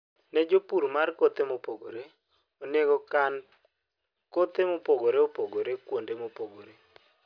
ne jopur mar kothe mopogore oningo kan kothe mopogoreopogore kuonde mopogore